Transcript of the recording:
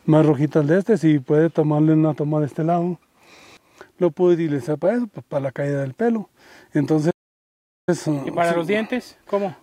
más rojita de este, si puede tomarle una toma de este lado lo puedo utilizar para eso, pues, para la caída del pelo. Entonces, ah, ¿Y para los dientes? ¿Cómo?